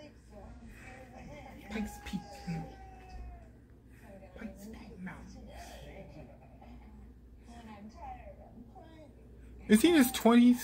Pikes Peak Pikes Peak Mountain. Is he in his 20s